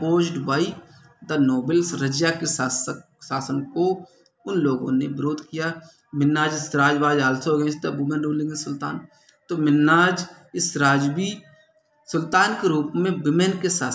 opposed by the nobles Razia के शासक शासन को उन लोगों ने विरोध किया Minhaj Siraj was also against the women ruling sultan तो मिन्नाज इस भी सुल्तान के रूप में विमेन के शासन